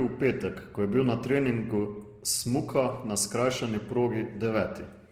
v petek, ko je bil na treningu smuka na skrajšani progi deveti.